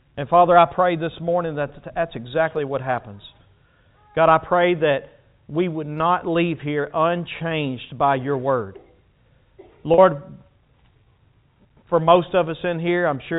And Father, I pray this morning that that's exactly what happens. God, I pray that we would not leave here unchanged by your word. Lord, for most of us in here, I'm sure